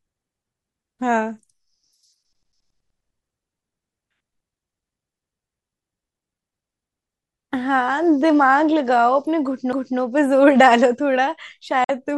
हाँ हाँ दिमाग लगाओ अपने घुटनों पे जोर डालो थोड़ा शायद